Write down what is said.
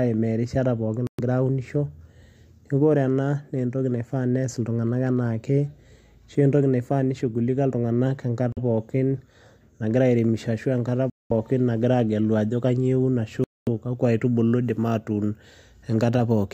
aimaa erishata pookin nagira aunisho, neeku ore ena nentoki naifaa nees iltung'anak enake, ashu entoki naifaa ni shughulika iltung'anak enkata pookin, nagira airemisho ashu ennkata pookin nagira agelu ajo kanyioo eun ashu kakwa aitubulu idim atuun enkata